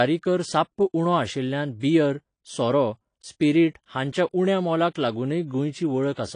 कर साप्प उणो आशिल्ल्यान बियर, सोरो, स्पिरीट हांच्या उण्या मोलाक लागूनय गोंयची वळख आसा.